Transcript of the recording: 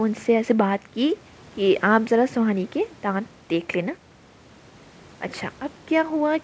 उनसे ऐसे बात की कि आप ज़रा सुहानी के दांत देख लेना अच्छा अब क्या हुआ